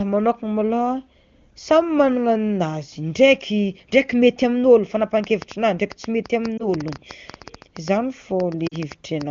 magnokana malôha samy magnana ninazy, ndraiky ndraiky mety amin'olo fanapaha-kevitrina ndraiky tsy mety amin'olo zany fô le hevitrianaha.